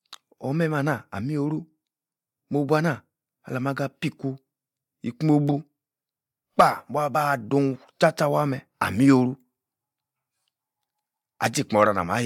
or-meh-meh anah amio-ru, mobua-anah ala-maga piku e-gbobu, kpaah!! bua-ba-dun tcha-tcha waaah-meh, amio-ru, Azi-in-kpora nah-mah